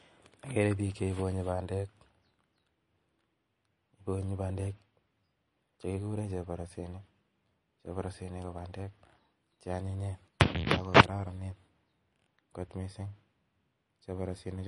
Ageere bik chebonye bandek, ibonye bandek chekikuren chepolosinik, chepolosinik ko bandek cheonyinyen ako kororonen